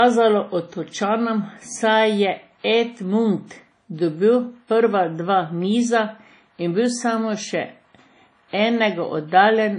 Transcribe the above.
kazalo Otočanom, saj je Edmund dobil prva dva niza in bil samo še enega oddaljen